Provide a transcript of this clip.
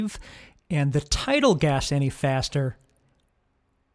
And the title Gas Any Faster